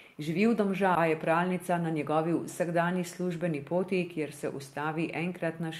Živi v Domžalah, je pralnica na njegovi vsakdanji službeni poti, kjer se ustavi enkrat na